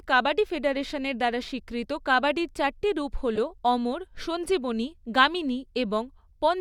kabaddi federation দ্বারা স্বীকৃত কাবাডির চারটি রূপ হল অমর, সঞ্জীবনী, গামিনী এবং